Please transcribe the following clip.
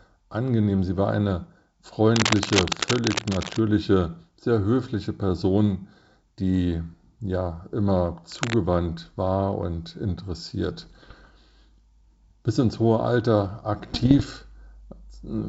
angenehm. Sie war eine freundliche, völlig natürliche, sehr höfliche Person, die ja immer zugewandt war und interessiert bis ins hohe Alter aktiv äh,